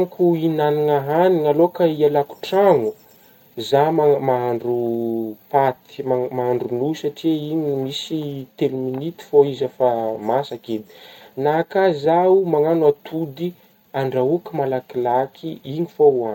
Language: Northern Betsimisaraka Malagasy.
hinagnagna hanigna alôha ka ialako tragno zah ma ma-mahandro paty ma-mahandro nouille satria igny no misy telo minitry fô izy afa masaky, na ka zaho managno atody andrahoako, malakilaky igny fô